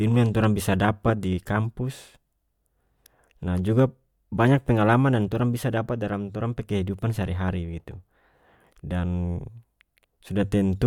ilmu yang torang bisa dapat di kampus nah juga p banyak pengalaman dan torang bisa dapat dalam torang pe kehidupan sehari-hari begitu dan sudah tentu